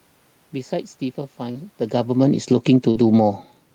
besides stiffer fines the Government is looking to do more